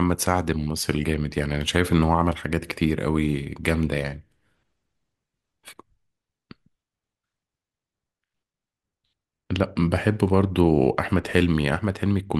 سعد ممثل جامد يعني انا شايف ان هو عمل حاجات كتير قوي جامدة يعني لا بحب برضو احمد حلمي احمد حلمي الكوميديا